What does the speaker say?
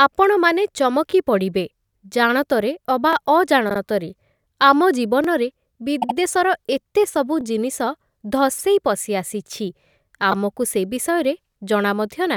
ଆପଣମାନେ ଚମକି ପଡ଼ିବେ, ଜାଣତରେ ଅବା ଅଜାଣତରେ ଆମ ଜୀବନରେ ବିଦେଶର ଏତେ ସବୁ ଜିନିଷ ଧଷେଇ ପଶି ଆସିଛି, ଆମକୁ ସେ ବିଷୟରେ ଜଣା ମଧ୍ୟ